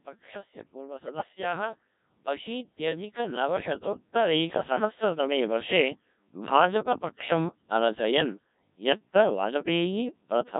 पूर्वसदस्याः अशीत्यधिकनवशतोत्तरैकसहस्रतमे वर्षे भाजपपक्षम् अरचयन्, यत्र वाजपेयी प्रथमः